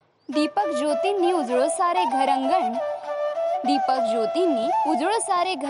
दीपक ज्योतींनी उजळो सारे घरंगण दीपक ज्योतींनी उजळो सारे